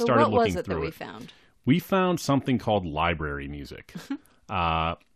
started what looking was it through that we Found? We found something called library music. Uh-huh. uh,